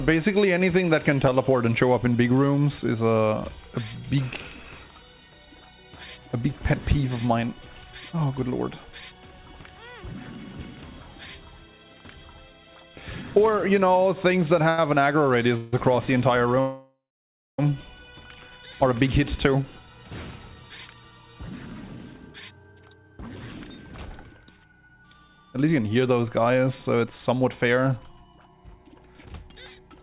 basically anything that can teleport and show up in big rooms is a, a big... A big pet peeve of mine. Oh, good lord. Or, you know, things that have an aggro radius across the entire room are a big hit too. At least you can hear those guys, so it's somewhat fair.